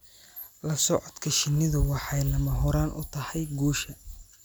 La socodka shinnidu waxay lama huraan u tahay guusha.